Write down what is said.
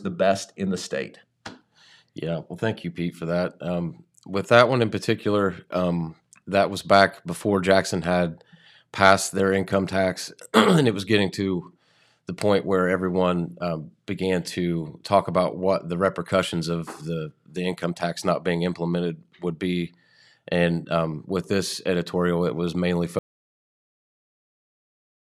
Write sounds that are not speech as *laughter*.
the best in the state. Yeah, well, thank you, Pete, for that. Um, with that one in particular, um, that was back before Jackson had passed their income tax, *clears throat* and it was getting to the point where everyone um, began to talk about what the repercussions of the the income tax not being implemented would be. And um, with this editorial, it was mainly focused mention,